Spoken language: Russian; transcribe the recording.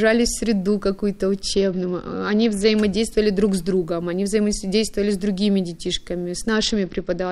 в среду какую-то учебную, они взаимодействовали друг с другом, они взаимодействовали с другими детишками, с нашими преподавателями,